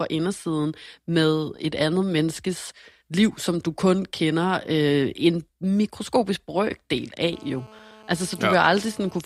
fra indersiden, med et andet menneskes liv, som du kun kender øh, en mikroskopisk brøkdel af jo. Altså, så du ja. vil aldrig sådan kunne få